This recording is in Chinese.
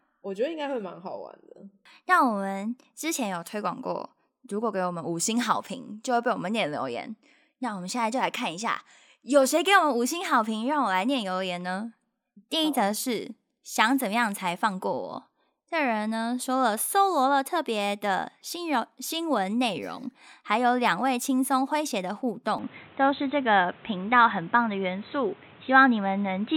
我觉得应该会蛮好玩的。那我们之前有推广过，如果给我们五星好评，就会被我们念留言。那我们现在就来看一下。有谁给我们五星好评，让我来念留言呢？第一则是想怎么样才放过我这人呢？说了搜罗了特别的新容新闻内容，还有两位轻松诙谐的互动，都是这个频道很棒的元素。希望你们能继